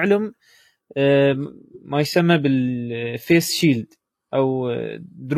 لهم ما يسمى بالفيس شيلد او دروع